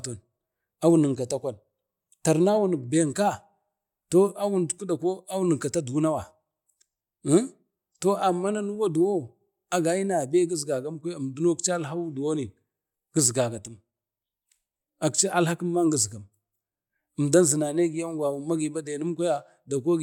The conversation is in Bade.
awun kata kwantarnawu benka to awun kata dunawa ah to amma na nanuwa duwo agai nabe agai nabe gizgage emduno akcal he duwoni gizgamtem akci alha kimman gizgagam undan zumanyi angwawun ma agi bade nem kwaya dako